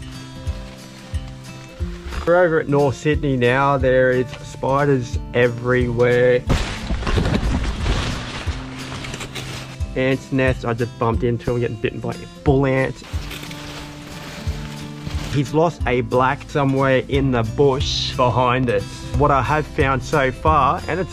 We're over at North Sydney now. There is spiders everywhere. Ants nests, I just bumped into him getting bitten by a bull ant. He's lost a black somewhere in the bush behind us. What I have found so far, and it's